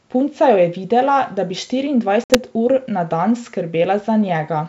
Punca jo je videla, da bi štiriindvajset ur na dan skrbela za njega.